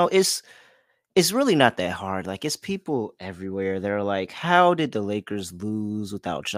it's it's really not that hard. Like it's people everywhere. They're like, how did the Lakers lose without